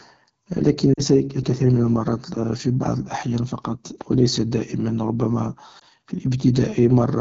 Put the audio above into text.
لكن ليس للكثير من المرات في بعض الأحيان فقط و ليس دائما ربما في ألابتداي مرة